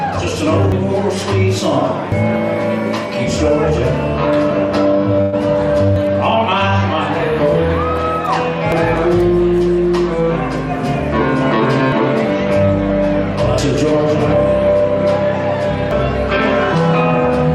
Just an old, old sweet song keeps Georgia.